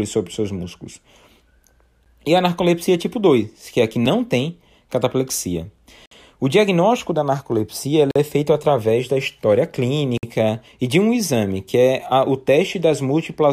sobre seus músculos. E a narcolepsia é tipo 2, que é a que não tem cataplexia. O diagnóstico da narcolepsia é feito através da história clínica e de um exame, que é a, o teste das múltiplas